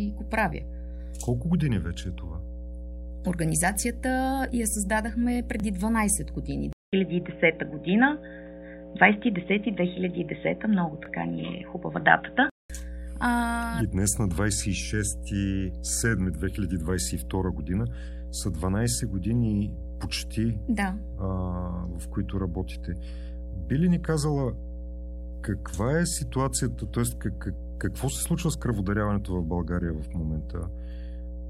го правя. Колко години вече е това? Организацията я създадахме преди 12 години, 2010 година. 20.10.2010, много така ни е хубава датата. А... И днес на 26.7.2022 година са 12 години почти, да. а, в които работите. Би ли ни казала каква е ситуацията, т.е. Как, какво се случва с кръводаряването в България в момента?